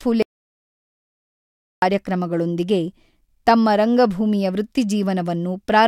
ಫುಲೆ ಕಾರ್ಯಕ್ರಮಗಳೊಂದಿಗೆ ತಮ್ಮ ರಂಗಭೂಮಿಯ ವೃತ್ತಿಜೀವನವನ್ನು